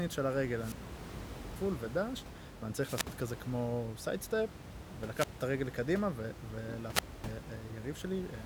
של הרגל שרוול ודש ואני כזה כמו סיידסטפ ולקחת הרגל קדימה ו- ולהפיל היריב שלי